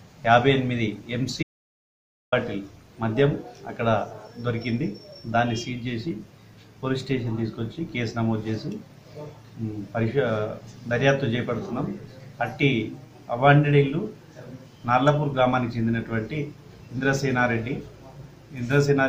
యాభై ఎనిమిది MC bottle మద్యం అక్కడ దొరికింది దాన్ని సీజ్ చేసి పోలీస్ స్టేషన్ తీసుకొచ్చి కేసు నమోదు చేసి పరిశ దర్యాప్తు చేపడుతున్నాం అట్టి అవాండెడ్ ఇల్లు నార్లపూర్ గ్రామానికి చెందినటువంటి ఇంద్రసేనారెడ్డి ఇంద్రసేనారెడ్డి